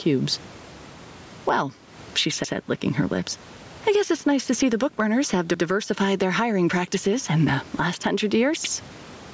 cubes. Well, she said, licking her lips, I guess it's nice to see the book burners have diversified their hiring practices in the last hundred years.